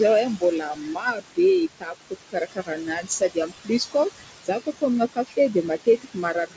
zao ai mbôla maro be étape kô fikarakarananjy sady en plus kô za kô fa hômagna kafe de matetika marary